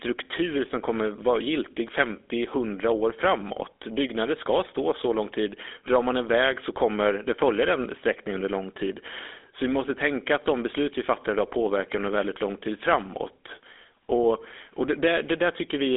struktur som kommer vara giltig 50-100 år framåt. Byggnader ska stå så lång tid. Drar man en väg så kommer det följa den sträckningen under lång tid. Så vi måste tänka att de beslut vi fattar idag påverkar under väldigt lång tid framåt. Och, och det, där, det, där, tycker vi